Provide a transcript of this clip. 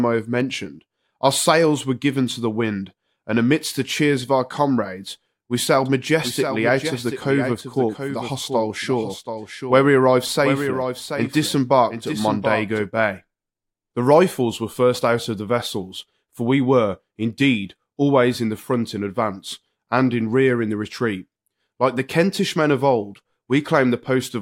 I have mentioned, our sails were given to the wind, and amidst the cheers of our comrades, we sailed majestically out of the cove of Cork for the hostile shore, where we arrived safely and disembarked at Mondego Bay. The rifles were first out of the vessels, for we were, indeed, always in the front in advance, and in rear in the retreat, like the Kentish men of old, we claim the post of